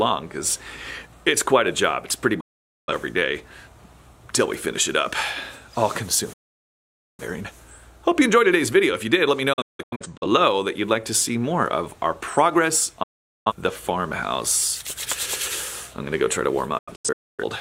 along because it's quite a job. It's pretty every day till we finish it up. All consuming, tiring. Hope you enjoyed today's video. If you did, let me know in the comments below that you'd like to see more of our progress the farmhouse. I'm gonna go try to warm up, it's very cold.